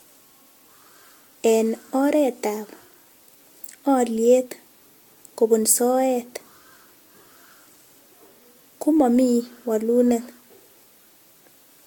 en oretab oliet kobun soet komami walunet.